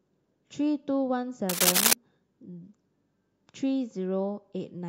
three two one seven three zero eight